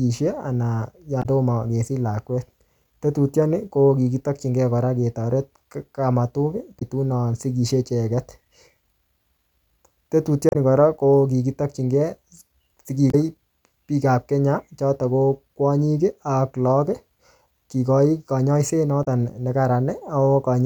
sigishei anan yon tomo kesich lakwet. Tetutiet ni ko kiktokchinkey kora ketoret kamatuk, betut no sigisie icheket. Tetutiet ni kora, ko kikitokchinkey sigikochi biik ap Kenya, chotok ko kwonyik, ak lagok, kikochi kanyaiset notok ne kararan, ako